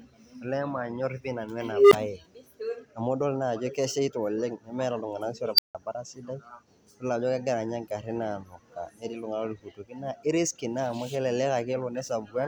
Olee manyor pi nanu enabae. Amu idol najo keshaita oleng' nemeeta iltung'anak si orbaribara sidai, idol ajo kegira nye garrin amuka. Netii iltung'anak loltukutuki na ke risky ina amu kelelek ake elo nesapuku